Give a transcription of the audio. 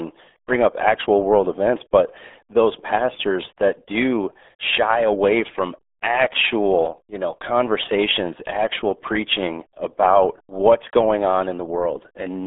and bring up actual world events but those pastors that do shy away from actual, you know, conversations, actual preaching about what's going on in the world and